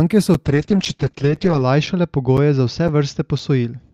Banke so v tretjem četrtletju olajšale pogoje za vse vrste posojil.